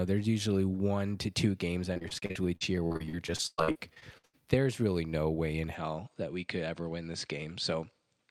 there's usually one to two games on your schedule each year where you're just like, there's really no way in hell that we could ever win this game. So